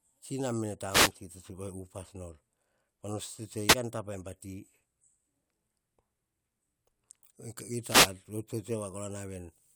tsinam me ne tamam kia ta tsue. upas nor, eyian pa to ta em pati. Ikai ta ar to tso tsue kora na veni,